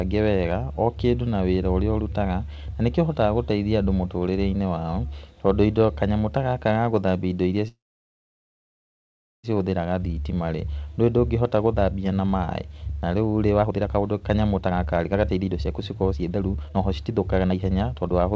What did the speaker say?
bange wega, o kĩndũ na wĩra ũríĩ ũrutaga, na nĩkĩhotaga gũteithia andũ mũtũrĩre-ine wao, tondũ kanyamũ ta gaka ga gũthambia ndo iria cihũthĩraga thitima ĩ nũĩ ndũngĩhota gũthambia na maĩ, na rĩu rĩ wahũthĩra kanyamũ ta gaka rĩ, gagateithi indo ciaku cikorwo ciĩ theru, oho citithũkaga na ihenya, tondũ